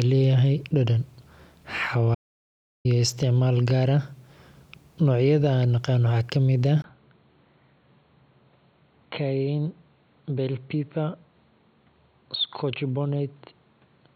leeyahay dhadhan, xawaare, iyo isticmaal gaar ah. Noocyada aan aqaan waxaa ka mid ah Cayenne, Bell pepper, Scotch bonnet, iyo